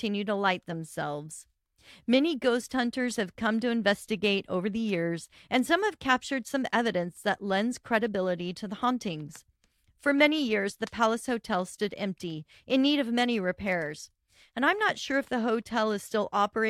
continue to light themselves. Many ghost hunters have come to investigate over the years, and some have captured some evidence that lends credibility to the hauntings. For many years, the Palace Hotel stood empty, in need of many repairs. And I'm not sure if the hotel is still operating